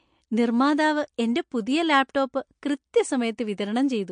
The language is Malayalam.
നിർമ്മാതാവ് എന്‍റെ പുതിയ ലാപ്ടോപ്പ് കൃത്യസമയത്ത് വിതരണം ചെയ്തു.